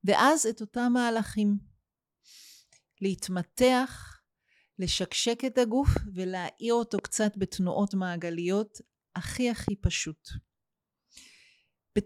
ואז את אותם מהלכים. להתמתח, לשקשק את הגוף ולהעיר אותו קצת בתנועות מעגליות, הכי הכי פשוט.